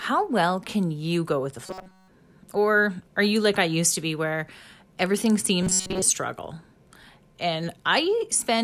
how well can you go with the flow? Or are you like I used to be, where everything seems to be a struggle? And I spent